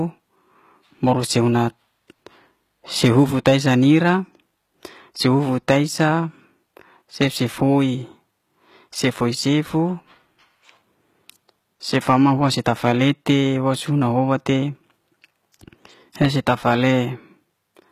baru se unat se hufu tai'se ni'ra, se'hufu tai sa sef sef'foy, se foy'sifu sefa mau hua seta sa'fete wa suna wo'wah te he seta fale